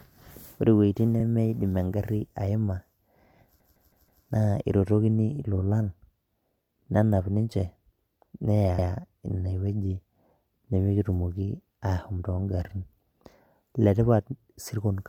ore iwojiting' nemiindim engarri aima naa irotokini ilolan nenap ninche neya ine woji nemikitumoki ashom too ngarrin, letipat isirkon